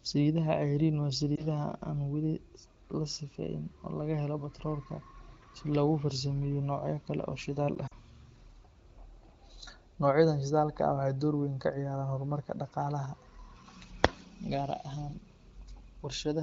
Saliidaha cayriin ah waa saliidaha aan wali la sifeeynin oo laga helo batroolka si loogu farsameeyo noocyo kale oo shidaal Noocyadan shidaalka ah waxay door weyn ka ciyaaraan horumarka dhaqaalaha, gaar ahaan warshadaha,